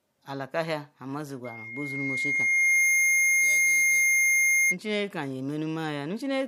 alakahia ham me jegu anru, bo zurum onshi kam ya du ozuoba, nu chineke kam je meh nu ma ya, nu chineke